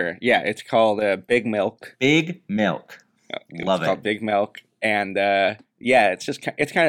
Yeah, it's called uh, Big Milk. Big Milk. Oh, Love it. Big Milk, and uh, yeah, it's just it's kind